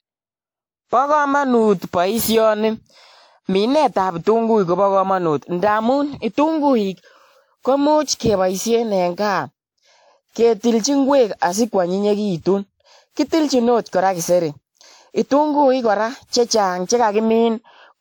bo komanut boisioni . minet ab kitunguik kobo komonut amu kitunguik ko much keboishen eng kaa ketiji ngwek asikwonyiyitu . kitunguik kora